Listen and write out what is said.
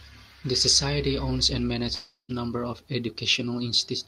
The Society owns and manages number of educational institutions